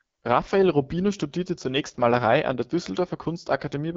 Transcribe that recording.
Raphael Rubino studierte zunächst Malerei an der Düsseldorfer Kunstakademie bei